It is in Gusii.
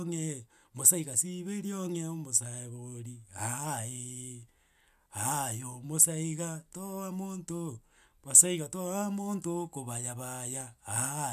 ong'ee omosaiga siberia ong'ee omosaiga oria, aaaeee, aaaye omosaiga, toa monto, basaiga toa omonto okobayabaya,